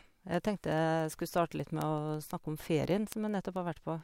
Jeg tenkte jeg skulle starte litt med å snakke om ferien som jeg nettopp har vært på.